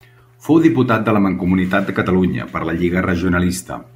Fou diputat de la Mancomunitat de Catalunya per la Lliga Regionalista,